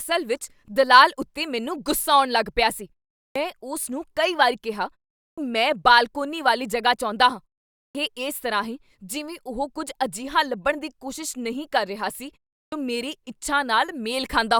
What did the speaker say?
ਅਸਲ ਵਿੱਚ ਦਲਾਲ ਉੱਤੇ ਮੈਨੂੰ ਗੁੱਸਾ ਆਉਣ ਲੱਗ ਪਿਆ ਸੀ। ਮੈਂ ਉਸ ਨੂੰ ਕਈ ਵਾਰ ਕਿਹਾ ਮੈਂ ਬਾਲਕੋਨੀ ਵਾਲੀ ਜਗ੍ਹਾ ਚਾਹੁੰਦਾ ਹਾਂ। ਇਹ ਇਸ ਤਰ੍ਹਾਂ ਹੈ ਜਿਵੇਂ ਉਹ ਕੁੱਝ ਅਜਿਹਾ ਲੱਭਣ ਦੀ ਕੋਸ਼ਿਸ਼ ਨਹੀਂ ਕਰ ਰਿਹਾ ਸੀ ਜੋ ਮੇਰੀ ਇੱਛਾ ਨਾਲ ਮੇਲ ਖਾਂਦਾ